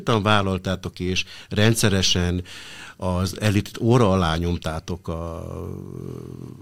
nyíltan vállaltátok, és rendszeresen az elit óra alá nyomtátok a